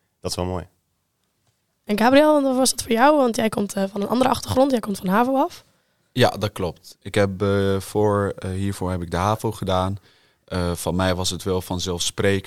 dat is wel mooi. En Gabriel, wat was dat voor jou? Want jij komt eh, van een andere achtergrond, jij komt van HAVO af. Ja, dat klopt. Ik heb, eh, voor, eh, hiervoor heb ik de HAVO gedaan. van mij was het wel vanzelfsprekend